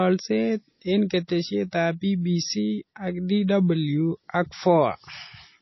ngololset en keteshetab BBC ak DW ak Voa